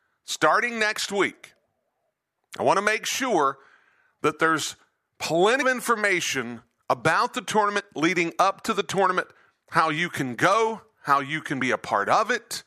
starting next week. I want to make sure that there's plenty of information about the tournament leading up to the tournament, how you can go, how you can be a part of it,